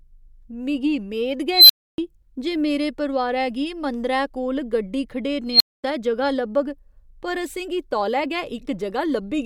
मिगी मेद ही जे मेरे परोआरै गी मंदरै कोल गड्डी खढेरने आस्तै ज'गा लब्भग पर असें गी तोलै गै इक ज'गा लब्भी